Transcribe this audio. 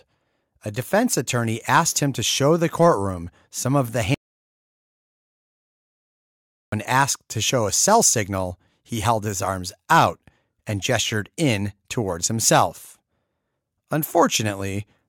A defense attorney asked him to show the courtroom some of the hand When asked to show a sell signal, he held his arms out and gestured in towards himself. Unfortunately,